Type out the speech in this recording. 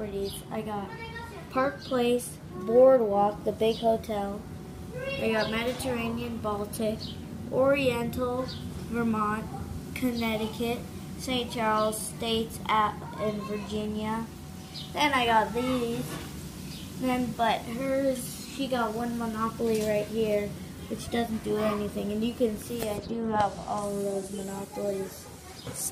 properties. I got Park Place, Boardwalk, the big hotel. I got Mediterranean, Baltic, Oriental, Vermont, Connecticut, St. Charles, States, App, and Virginia. Then I got these. Then, but hers, she got one Monopoly right here, which doesn't do anything. And you can see I do have all those Monopolies